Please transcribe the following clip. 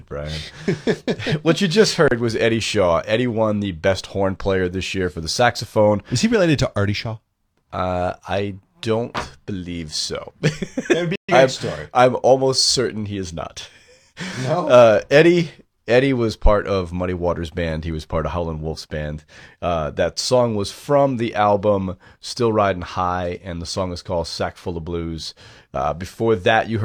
Brian. what you just heard was Eddie Shaw. Eddie won the best horn player this year for the saxophone. Is he related to Artie Shaw? Uh, I don't believe so. that would be great I'm, story. I'm almost certain he is not. No. Uh, Eddie Eddie was part of Muddy Waters band. He was part of Howlin' Wolf's band. Uh, that song was from the album Still Riding High, and the song is called Sack Full of Blues. Uh, before that, you